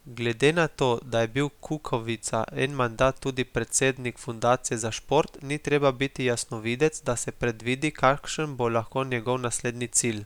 Glede na to, da je bil Kukovica en mandat tudi predsednik fundacije za šport, ni treba biti jasnovidec, da se predvidi, kakšen bo lahko njegov naslednji cilj.